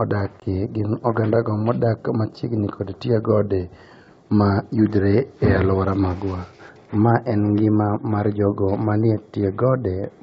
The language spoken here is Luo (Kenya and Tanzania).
odakie gin ogandago modak machiegni kod tie gode mayudore e aluora magwa. Ma en ngima mar jogo manie tie gode